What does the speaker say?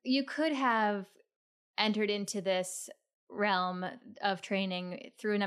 you could have entered into this realm of training through a number